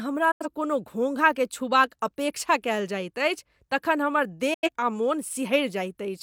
हमरासँ कोनो घोङ्घाकेँ छूबाक अपेक्षा कयल जाइत अछि तखन हमर देह आ मन सिहरि जाइत अछि।